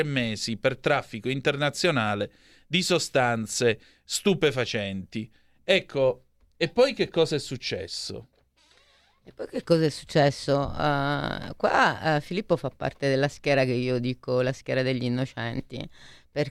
mesi per traffico internazionale di sostanze stupefacenti. Ecco, e poi che cosa è successo? E poi che cosa è successo? Uh, qua uh, Filippo fa parte della schiera che io dico la schiera degli innocenti,